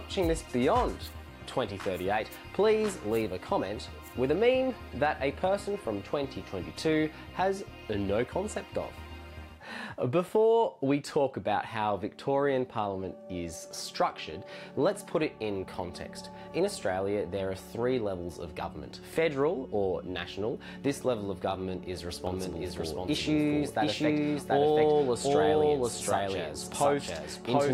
watching this beyond 2038, please leave a comment with a meme that a person from 2022 has no concept of. Before we talk about how Victorian Parliament is structured, let's put it in context. In Australia, there are three levels of government. Federal or national, this level of government is responsible for issues that affect all Australians, such as post, internet,